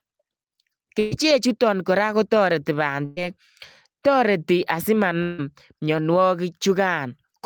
kerichechuton kora kotoreti bandek, toreti asimanam mionwoki chukan,